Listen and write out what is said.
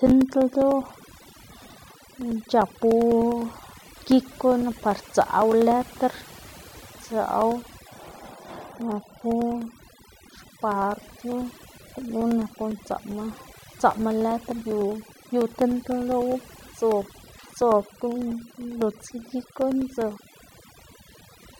tind ldoꞌ c̲h̲apu gikuna par dzaꞌwu leter, dzaꞌwu c̲h̲apu xpartu, gunu nak guꞌn dzaꞌma, dzaꞌma leter yu yu tind ldoꞌwu, zob zob guꞌn nluts gikuna zob.